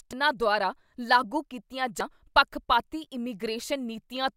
ਆਸਟ੍ਰੇਲੀਅਨਾਂ ਦੁਆਰਾ ਲਾਗੂ ਕੀਤੀਆਂ ਪੱਖਪਾਤੀ ਇਮੀਗ੍ਰੇਸ਼ਨ ਨੀਤੀਆਂ